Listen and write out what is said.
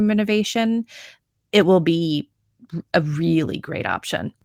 renovation, it will be a really great option.